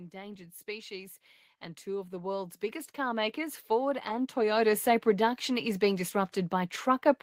endangered species. And two of the world's biggest car makers, Ford and Toyota, say production is being disrupted by trucker